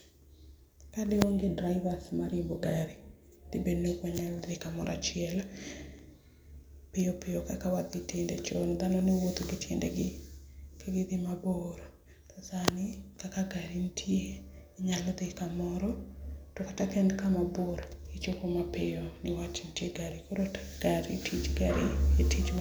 kade waonge drivers mariembo gari dibedni ok wanyal dhi kamoro achiel piyo piyo kaka wadhi tinde, chon dhano ne wuotho gi tiendegi ka gidhi mabor, sani kaka gari nitie, inyalo dhi kamoro to kata kaen kama bor, ichopo mapiyo nikech nitie gari, koro tij gari en tich